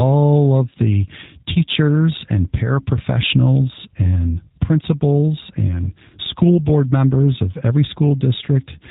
all of the teachers and paraprofessionals and principals and school board members of every school district